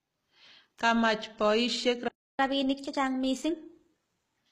kamach baishek rabinik chechang mising